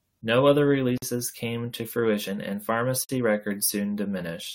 No other releases came to fruition, and Fharmacy Records soon diminished.